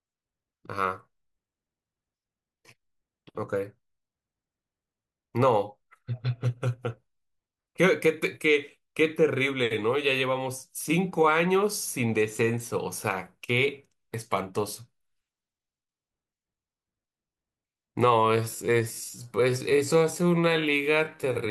Ajá, ok. No. Qué, qué, te- qué, qué terrible, ¿no? Ya llevamos cinco años sin descenso, o sea, qué espantoso. No, es, es, pues eso hace una liga